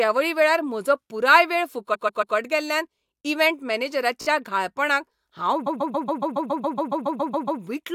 कार्यावळी वेळार म्हजो पुराय वेळ फुकट गेल्यान इव्हेंट मॅनेजराच्याच्या घाळपणाक हांव विटलों.